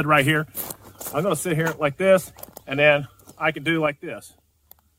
right here, I'm gonna sit here like this, and then I can do like this.